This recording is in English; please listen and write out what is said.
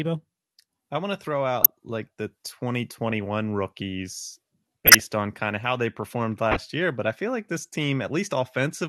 Debo? I want to throw out like the 2021 rookies based on kind of how they performed last year, but I feel like this team, at least offensively,